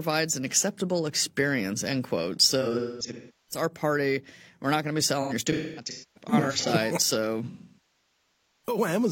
provides an acceptable experience, end quote. So they're basically, it's our party. We're not going to be selling your stupid Nazi crap on our site. So, Go Amazon.